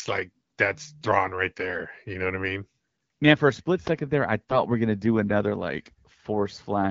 like that's Thrawn right there. You know what I mean? Man, for a split second there, I thought we we're gonna do another like force